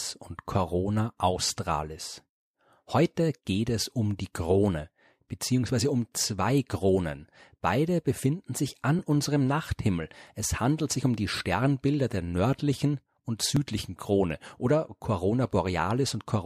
und Corona Australis. Heute geht es um die Krone, beziehungsweise um zwei Kronen. Beide befinden sich an unserem Nachthimmel. Es handelt sich um die Sternbilder der nördlichen und südlichen Krone oder Corona Borealis und